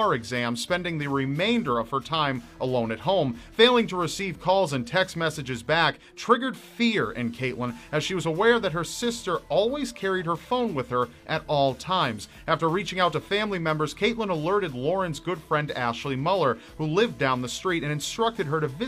exam, spending the remainder of her time alone at home. Failing to receive calls and text messages back triggered fear in Caitlin, as she was aware that her sister always carried her phone with her at all times. After reaching out to family members, Caitlin alerted Lauren's good friend Ashley Muller, who lived down the street, and instructed her to visit